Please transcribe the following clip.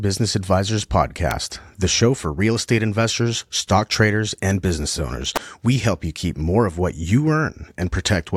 Business Advisors Podcast, the show for real estate investors, stock traders, and business owners. We help you keep more of what you earn and protect